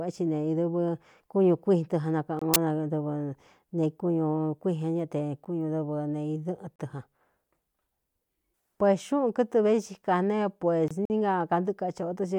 kuēꞌen chi ne dɨvɨ kúñū kuin tɨjan nakaꞌan kó dɨv ne ikuñū kuiin ña ña te kúñū dɨvɨ neidɨ́ꞌɨn tɨ janpuēxúꞌun kɨtɨ ve xi ka ne puēs ni na kantɨkachoꞌo tɨ́ ce